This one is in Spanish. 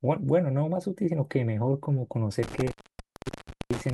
bu- bueno, no más útil, sino que mejor como conocer